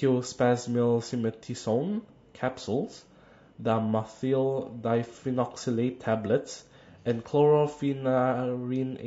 Meteospasmyl Simeticone Capsules Dhamotil Diphenoxylate Tablets and Chlorpheniramine